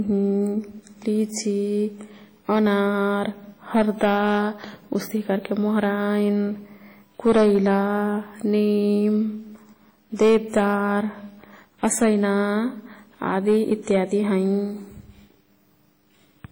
बिंही, लिची, अनार, हर्दा, उस्तिही कर्के मोहराइन्, कुरैला, नीम, देबदार, असैना आदि इत्यादी हैं।